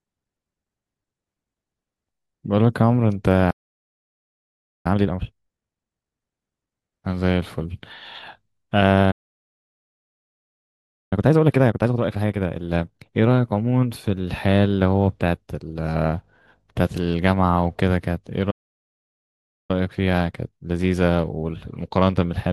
بقولك يا عمرو انت عامل ايه الاول انا زي الفل آه كنت عايز اقولك كده كنت عايز اخد رايك في حاجه كده ال- ايه رايك عموما في الحياه اللي هو بتاعت ال بتاعت الجامعه وكده كانت ايه رايك فيها كانت لذيذه والمقارنه بالحياه